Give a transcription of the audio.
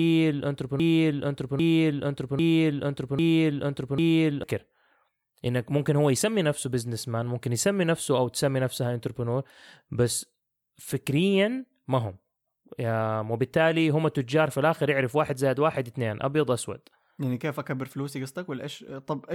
قليل انتربرنورز بالفكر انك ممكن هو يسمي نفسه بزنس مان ممكن يسمي نفسه او تسمي نفسها انتربرنور بس فكريا ما هم وبالتالي هم تجار في الاخر يعرف واحد زائد واحد اثنين ابيض اسود يعني كيف اكبر فلوسي قصدك ولا ايش طب